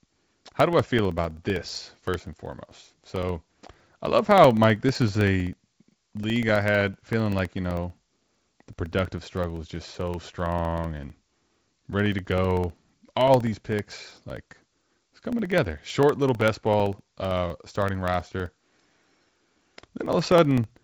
How do I feel about this, first and foremost? So I love how Mike. This is a league I had feeling like you know the productive struggle is just so strong and ready to go. All these picks, like it's coming together. Short little best ball uh, starting roster. Then all of a sudden,